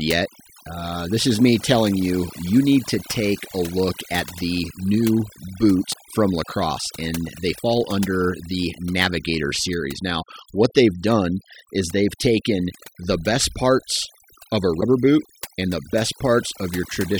yet, uh, this is me telling you, you need to take a look at the new boots from lacrosse and they fall under the navigator series now what they've done is they've taken the best parts of a rubber boot and the best parts of your